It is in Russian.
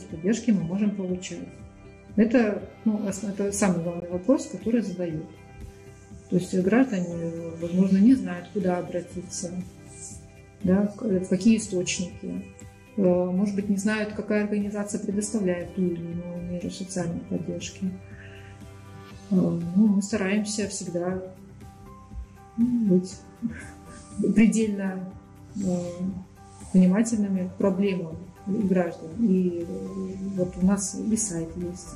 соцподдержки мы можем получать. Это, ну, это самый главный вопрос, который задают. То есть граждане, возможно, не знают, куда обратиться, да, в какие источники. Э, может быть, не знают, какая организация предоставляет ту или иную меру социальной поддержки. Э, ну, мы стараемся всегда быть предельно Э, внимательными к проблемам граждан. И э, вот у нас и сайт есть,